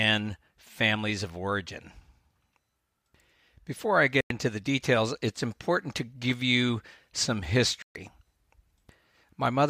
families of origin. Before I get into the details, it's important to give you some history. My mother